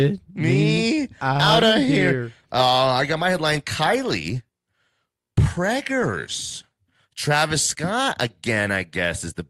Get me out of here. here. Uh, I got my headline Kylie Preggers Travis Scott again, I guess, is the